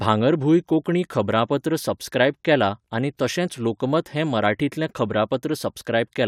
भांगरभूंय कोंकणी खबरापत्र सबस्क्रायब केलां आनी तशेंच लोकमत हें मराठीतलें खबरापत्र सबस्क्रायब केलां.